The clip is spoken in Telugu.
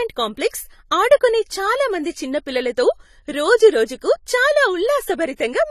కాంప్లెక్స్ ఆడుకునే చాలా మంది చిన్న పిల్లలతో రోజురోజుకు చాలా ఉల్లాసభరితంగా